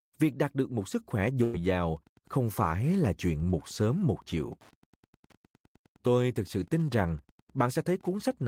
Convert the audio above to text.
việc đạt được một sức khỏe dồi dào không phải là chuyện một sớm một chiều tôi thực sự tin rằng bạn sẽ thấy cuốn sách này